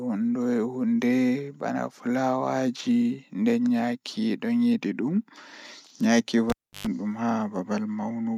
no waawi fota ɗum fuɗɗi seɗaade hayde.